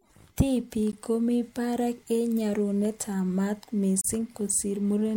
Tibik komi barak eng nyorunet ab mat missing kosir murenik.